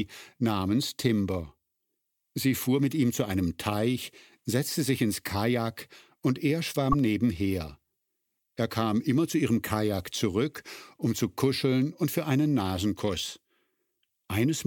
namens Timber. Sie fuhr mit ihm zu einem Teich, setzte sich ins Kajak und er schwamm nebenher. Er kam immer zu ihrem Kajak zurück, um zu kuscheln und für einen Nasenkuss. Eines